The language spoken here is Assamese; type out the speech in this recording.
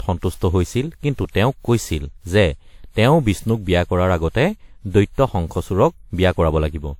সন্তুষ্ট হৈছিল কিন্তু তেওঁক কৈছিল যে তেওঁ বিষ্ণুক বিয়া কৰাৰ আগতে দৈত্য শংখাচূড়ক বিয়া কৰাব লাগিব।